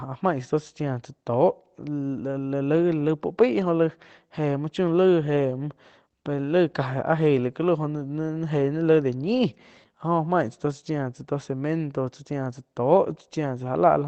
main tsáh toh cha chiá tsá tooh la-la laig puo paih oh, je muoh chiu laig, éh muoh pe laig caja áh eig lai ca lauh jóh ni eih ni laig lai ñih áh jo main tsá ti cha chíah tas to cemento tsá chia tsá tooh tsá chía tsá já la áh la